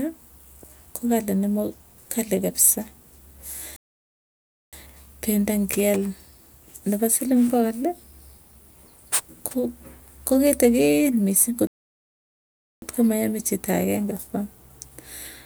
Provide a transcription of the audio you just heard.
ko kali nema kali kapsa, pendo ngial nepo siling pokoli, ko kokitikiin misiing kotko mayame chito agenge kwam.